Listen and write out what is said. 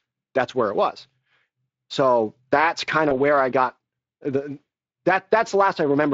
That's where it was. So that's kind of where I got the, that. That's the last I remember